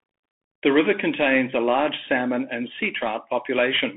The river contains a large Salmon and Sea trout population.